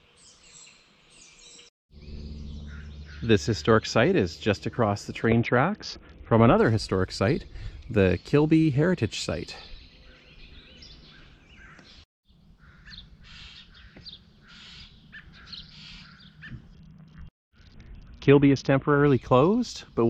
This historic site is just across the train tracks from another historic site, the Kilby Heritage Site. Kilby is temporarily closed, but